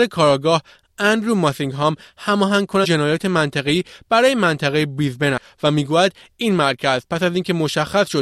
کاراگاه اندرو ماسینگهام هماهنگ کننده جنایات منطقی برای منطقه بریزبن و میگوید این مرکز پس از اینکه مشخص شد